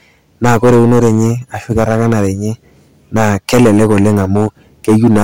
Naa ore eunore enye arashu erakanare enye naa kelelek oleng' amu eyou naa